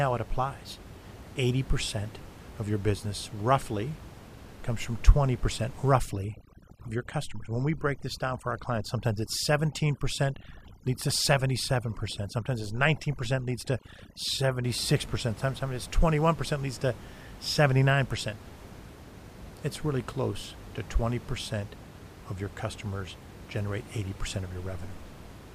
now, it applies. 80% of your business, roughly, comes from 20%, roughly, of your customers. When we break this down for our clients, sometimes it's 17% leads to 77%. Sometimes it's 19% leads to 76%. Sometimes it's 21% leads to 79%. It's really close to 20% of your customers generate 80% of your revenue.